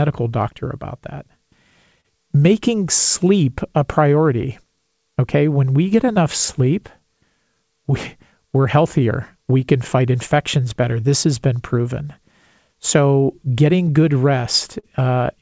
medical doctor about that. Making sleep a priority. Okay? When we get enough sleep, we we're healthier. We can fight infections better. This has been proven. So, getting good rest uh,